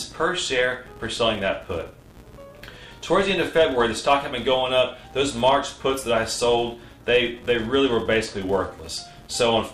per share for selling that put. Towards the end of February, the stock had been going up. Those March puts that I sold, they, they really were basically worthless. So on